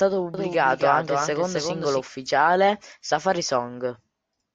stato pubblicato anche il secondo singolo ufficiale, "Safari Song".